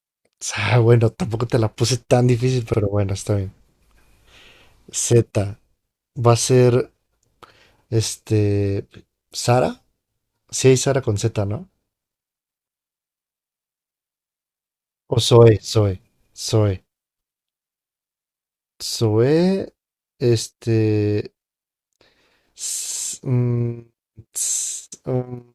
Ah, bueno, tampoco te la puse tan difícil, pero bueno, está bien. Z. Va a ser, este, Sara. Sí hay Sara con Z, ¿no? O Zoe, Zoe, Zoe. Zoe, este... s- mm, s- mm,